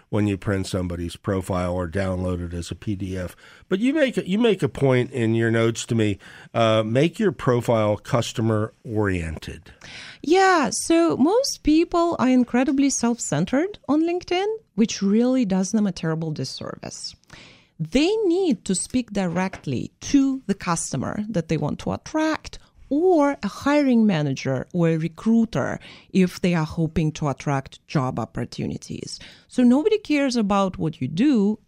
when you print somebody's profile or download it as a PDF. But you make you make a point in your notes to me. Uh, make your profile customer oriented. Yeah. So most people are incredibly self centered on LinkedIn, which really does them a terrible disservice. They need to speak directly to the customer that they want to attract or a hiring manager or a recruiter if they are hoping to attract job opportunities. So nobody cares about what you do,